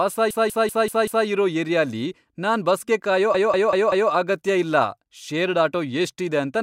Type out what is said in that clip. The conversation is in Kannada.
ವಾಸ ಇರೋ ಏರಿಯಾಲಿ ನಾನ್ ಬಸ್ಗೆ ಕಾಯೋ ಅಗತ್ಯ ಅಲ್ಲ. ಶೇರ್ಡ್ ಆಟೋ ಎಷ್ಟ್ ಇದೆ ಅಂತ